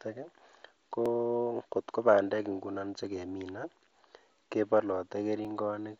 i, ko kotko bandek ng'unon chekemine kebolote kering'onik